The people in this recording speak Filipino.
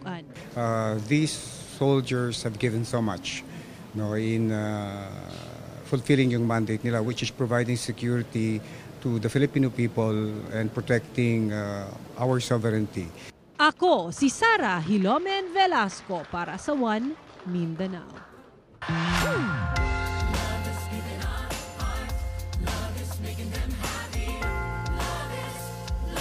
Uh, these soldiers have given so much no in uh, fulfilling yung mandate nila which is providing security to the Filipino people and protecting uh, our sovereignty. Ako si Sara Hilomen Velasco para sa One Mindanao. Hmm.